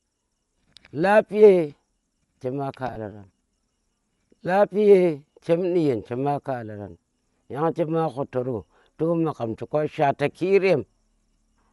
lafiye chama kalarang yang har lapiye chem ni yeng chema kaiarang yang chema hutoro to magham toka shwatakirem